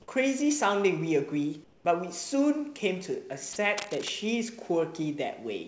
crazy sounding we agree but we soon came to accept that she is quirky that way